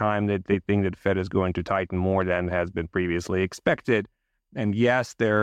time that they think that Fed is going to tighten more than has been previously expected. And yes, there